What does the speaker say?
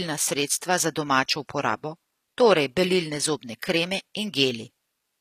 sredstva za domačo uporabo, torej belilne zobne kreme in geli.